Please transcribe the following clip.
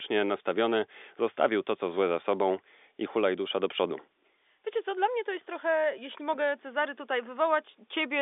nastawiony, zostawił to, co złe za sobą i hulaj dusza do przodu. Wiecie co, dla mnie to jest trochę, jeśli mogę Cezary tutaj wywołać, ciebie